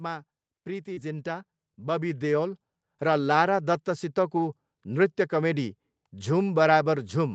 प्रीति जिन्टा, बबी देओल र लारा दत्तसितको नृत्य कमेडी झुम बराबर झुम